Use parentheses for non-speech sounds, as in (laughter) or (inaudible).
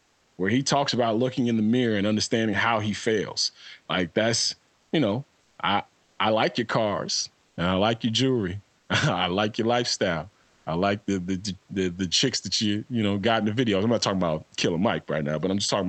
where he talks about looking in the mirror and understanding how he fails. Like that's you know I I like your cars. I like your jewelry. (laughs) I like your lifestyle. I like the, the, the the chicks that you you know got in the videos. I'm not talking about Killer Mike right now, but I'm just talking